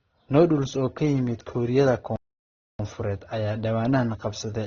Noodles oo ka yimid Kuuriyada Koonfureed ayaa dhawaanahan qabsaday